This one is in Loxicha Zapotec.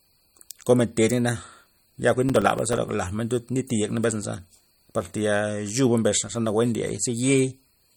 komen teda'na ya jwi'n ndob laba zera lajmen lud nit di yekney mesnaza par tayal nchuba' mbesxa za nawue ndi'ey ze ye'i